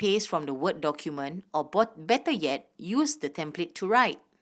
paste from the word document or better yet use the template to write